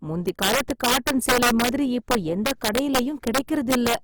முந்தி காலத்து காட்டன் சேலை மாதிரி இப்போ எந்த கடையிலயும் கிடைக்கறது இல்ல.